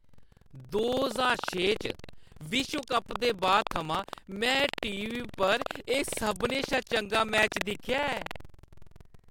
दो ज्हार छे च विश्व कप दे बाद थमां मैं टी. वी. पर एह् सभनें शा चंगा मैच दिक्खेआ ऐ।